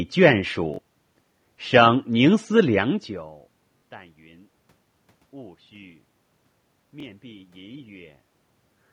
眷属，生凝思良久，但云勿须。面壁吟曰：“